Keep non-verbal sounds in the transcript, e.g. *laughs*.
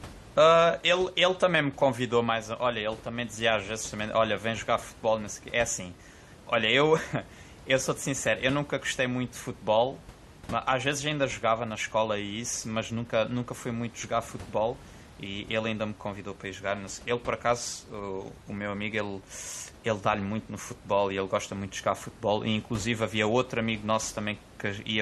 Ah, ele, ele também me convidou mais. a- Olha, ele também dizia às vezes também, olha, vem jogar futebol, não sei o quê. É assim. Olha, eu, *laughs* eu sou-te sincero, eu nunca gostei muito de futebol, mas às vezes ainda jogava na escola e isso, mas nunca, nunca fui muito jogar futebol e ele ainda me convidou para ir jogar. não sei- Ele, por acaso, o, o meu amigo, ele, ele dá-lhe muito no futebol e ele gosta muito de jogar futebol. E inclusive havia outro amigo nosso também que ia